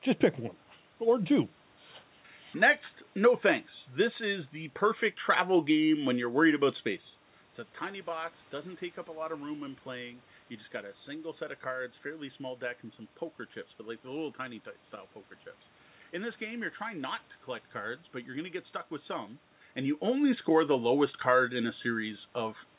Just pick one or two. Next, no thanks. This is the perfect travel game when you're worried about space. It's a tiny box, doesn't take up a lot of room when playing. You just got a single set of cards, fairly small deck, and some poker chips, but like the little tiny style poker chips. In this game, you're trying not to collect cards, but you're going to get stuck with some, and you only score the lowest card in a series of